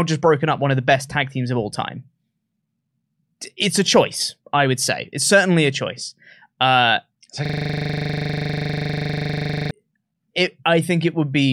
just broken up one of the best tag teams of all time. It's a choice, I would say. It's certainly a choice. Uh, it's actually it. I think it would be